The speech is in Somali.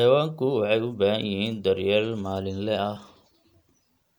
Xayawaanku waxay u baahan yihiin daryeel maalinle ah.